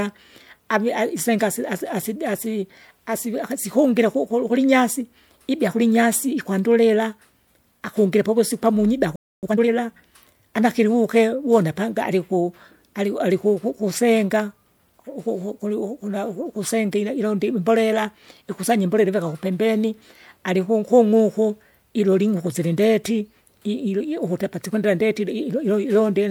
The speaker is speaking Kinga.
ami- ai- isenga as- i asi- asibi- asi- asivi akasikungile ku- ku- kulinysi. Ibea kulinyasi, ikwandulila, akungile povusi pamunyi ibaku ukwandulila, anakilwuke uwona panga aliku- ali- alikuku kusenga, uku- ku- kuli- ukuna- ukusengira ilonde imbolele, ikusanye imbolela ivika kupembeni. Alikunkung'uku, ilole ing'uku silindeti, i- ila ukuti apa sikwendela ndetile i- ilo- ilonda